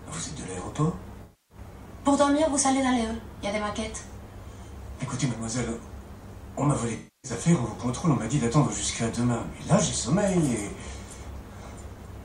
Vous êtes de l'aéroport Pour dormir, vous allez dans les Il y a des maquettes. Écoutez, mademoiselle, on m'a volé affaires, on vous contrôle, on m'a dit d'attendre jusqu'à demain. Mais là, j'ai sommeil et.